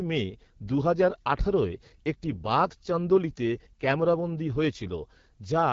মে দুহাজার আঠারোয়, একটি বাঘ চান্দোলিতে ক্যামেরাবন্দী হয়েছিল, যা